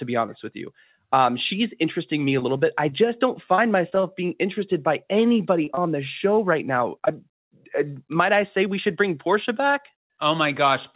to be honest with you. Um, she's interesting me a little bit. I just don't find myself being interested by anybody on the show right now. I, I, uh, might I say we should bring Porsha back? Oh my gosh,